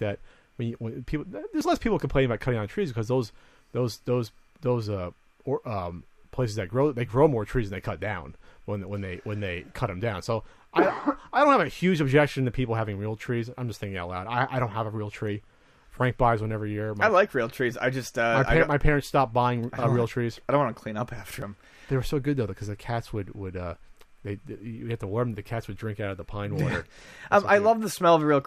that when, you, when people there's less people complaining about cutting down trees because those those those those uh or um places that grow they grow more trees than they cut down when when they when they cut them down. So I I don't have a huge objection to people having real trees. I'm just thinking out loud. I, I don't have a real tree. Frank buys one every year. My, I like real trees. I just uh, my, par- I got, my parents stopped buying uh, real trees. I don't want to clean up after them. They were so good though, because the cats would would uh, they you have to warm them. The cats would drink out of the pine water. um, I love the smell of a real